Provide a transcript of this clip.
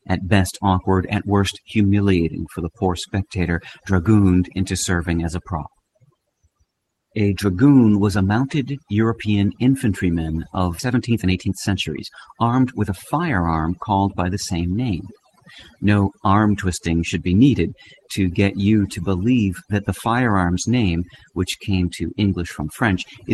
At best, awkward, at worst, humiliating for the poor spectator, dragooned into serving as a prop. A dragoon was a mounted European infantryman of 17th and 18th centuries, armed with a firearm called by the same name. No arm twisting should be needed to get you to believe that the firearm's name, which came to English from French,